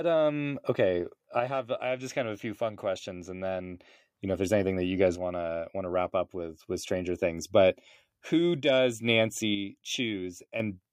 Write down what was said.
um okay, I have I have just kind of a few fun questions and then you know if there's anything that you guys want to want to wrap up with with Stranger Things, but who does Nancy choose and